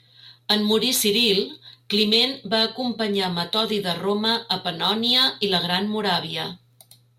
En morir Ciril, Climent va acompanyar Metodi de Roma a Pannònia i la Gran Moràvia.